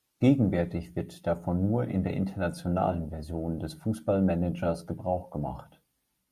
Gegenwärtig wird davon nur in der internationalen Version des Fußball Managers Gebrauch gemacht.